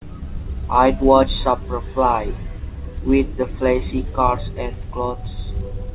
I'd watch Superfly, with the flashy cars and clothes.